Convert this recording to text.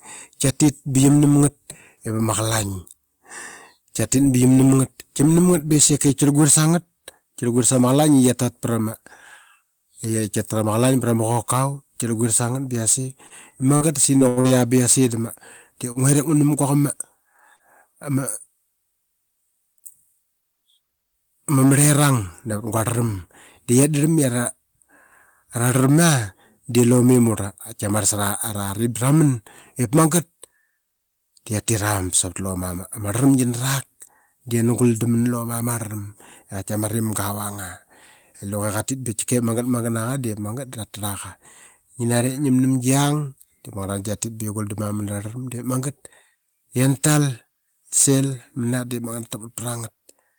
qi atit ba qimnam ngat ip ma qalain. Qi atit ba qi mnam ngat qim nam ngat be sekip tkirl guirl sangat. Qirlguirl sama qalain i qi atat prama qokau de qirlguirl sangat ba yase. Magat da saiqi nani qurlia ba yase de nguerip ngunam guaqama ama mrlerang navat guarlaram. De qiat drlam i ara rlama, de luma imurl tkimarl sarari braman. Ip magat da qiatira ba savat luma ama rlaram gi narak da yana guldam man luma ma rlarm i qaitki ama rimga avanga. Luge qatik ba qaitkike magat magat naqa dep magat da ratarlqa. Ngi narlpi ngim nam gi yang de diip ma ngrlnangi qi atit ba qi guldam manara dea takmat prnagat